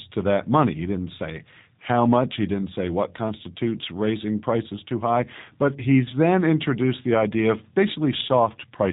to that money. He didn't say how much, he didn't say what constitutes raising prices too high, but he's then introduced the idea of basically soft price